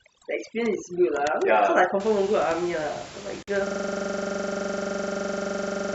the experience is good lah I mean cause I confirm won't go army lah like girls life